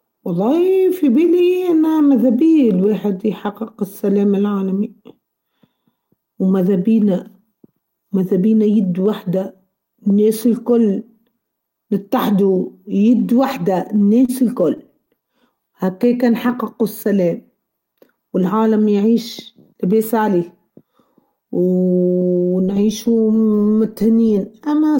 و الله في بالي إنها ماذابي الواحد يحقق السلام العالمي و ماذا بينا ماذا بينا يدو واحده الناس الكل يتحدو يدو واحده الناس الكل هاكاكا نحققو السلام و العالم يعيش بيسه عليه و نعيشو متهنين أما